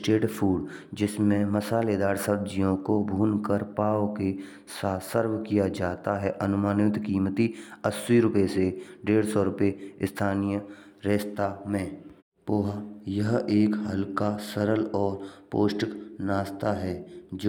State food. जिसमें मसालेदार सब्जियों को भून कर पाव के साथ सरवा किया जाता है। अनुमानित अस्सी रुपय से एक सौ पचास रुपये तक स्थानीय रेस्टरो में। पोहा: यह एक हल्का सरल और पोष्टिक नाश्तो है। जो